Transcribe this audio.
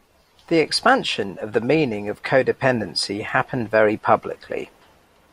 The expansion of the meaning of codependency happened very publicly.